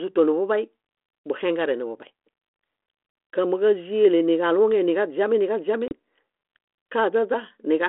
búzuto niḃuḃay, buxengare niḃuḃay. Kámuġaziele niġaluuŋe, niġaźiami, niġaźiami kaźaźa